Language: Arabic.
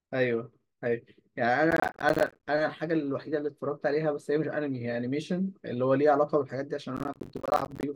ايوه ايوه يعني انا انا انا الحاجه الوحيده اللي اتفرجت عليها بس هي مش انمي هي انيميشن اللي هو ليه علاقه بالحاجات دي عشان انا كنت بلعب ليج اوف